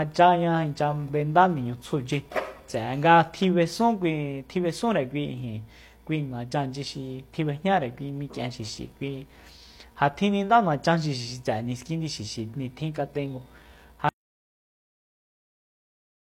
nachaña inchya b'enda niñitsjuchi tse'e nga tjib'esu kui tjib'esunre kui ijin kui nachanchi xi tjianre kui mik'ien xixi ja tjininda nachan xixi tse'e niskindi xixi nitjin katengu ja